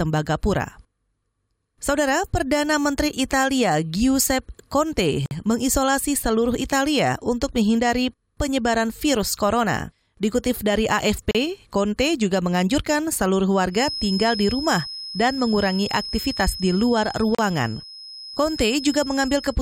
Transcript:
Tembagapura. Saudara Perdana Menteri Italia Giuseppe Conte mengisolasi seluruh Italia untuk menghindari penyebaran virus corona. Dikutip dari AFP, Conte juga menganjurkan seluruh warga tinggal di rumah dan mengurangi aktivitas di luar ruangan. Conte juga mengambil